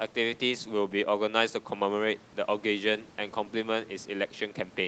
activities will be organised to commemorate the occasion and complement its election campaign